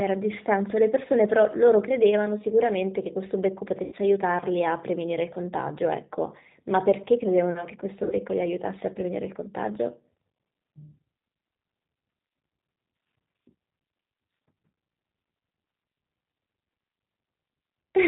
a distanza le persone, però loro credevano sicuramente che questo becco potesse aiutarli a prevenire il contagio, ecco. Ma perché credevano che questo becco li aiutasse a prevenire il contagio?